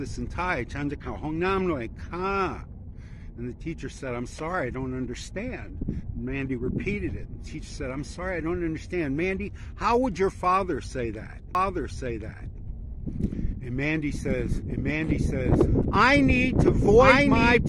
this entire Chanja Ka Hong Namnoi Ka. And the teacher said, I'm sorry, I don't understand. Mandy repeated it. The teacher said, I'm sorry, I don't understand. Mandy, how would your father say that? And Mandy says, I need to void my